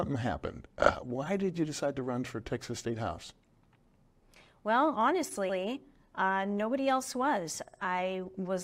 something happened uh, why did you decide to run for texas state house well honestly uh, nobody else was i was